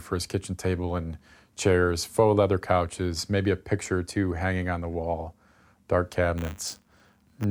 for his kitchen table and chairs, faux leather couches, maybe a picture or two hanging on the wall, dark cabinets